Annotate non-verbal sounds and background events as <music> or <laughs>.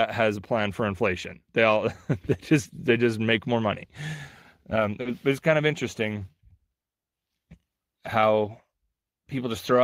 has a plan for inflation. They all <laughs> they just they just make more money." Um, it, it's kind of interesting how people just throw